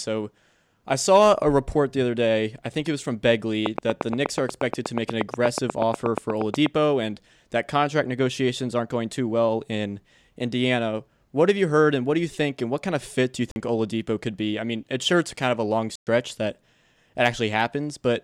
So I saw a report the other day, I think it was from Begley, that the Knicks are expected to make an aggressive offer for Oladipo and that contract negotiations aren't going too well in Indiana. What have you heard and what do you think and what kind of fit do you think Oladipo could be? I mean, it sure it's kind of a long stretch that it actually happens, but